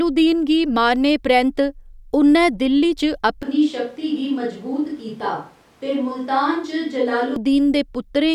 जलालुद्दीन गी मारने परैंत्त, उ'न्नै दिल्ली च अपनी शक्ति गी मजबूत कीता, ते मुल्तान च जलालुद्दीन दे पुत्तरें